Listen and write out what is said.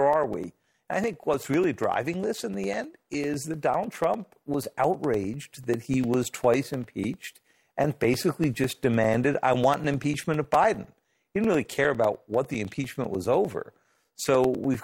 are we? I think what's really driving this in the end is that Donald Trump was outraged that he was twice impeached and basically just demanded, I want an impeachment of Biden. He didn't really care about what the impeachment was over. So we've